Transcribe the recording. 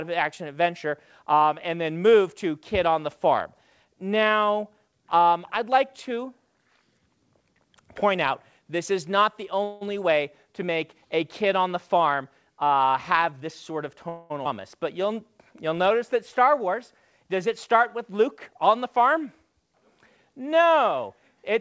of action and adventure um, and then move to kid on the farm. Now, um, I'd like to point out this is not the only way to make a kid on the farm uh, have this sort of tonal promise. But you'll, you'll notice that Star Wars, does it start with Luke on the farm? No. It